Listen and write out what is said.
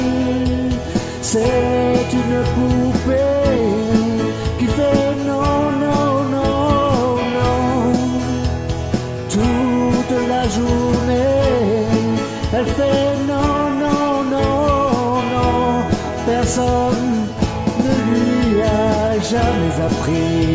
C'est une poupée qui fait non, non, non, non. Toute la journée, elle fait non, non, non, non. Personne ne lui a jamais appris.